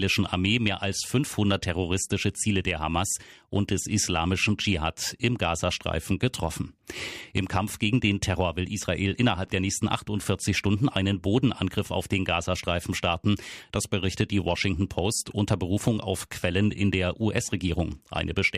Armee mehr als 500 terroristische Ziele der Hamas und des islamischen Dschihad im Gazastreifen getroffen. Im Kampf gegen den Terror will Israel innerhalb der nächsten 48 Stunden einen Bodenangriff auf den Gazastreifen starten. Das berichtet die Washington Post unter Berufung auf Quellen in der US-Regierung. Eine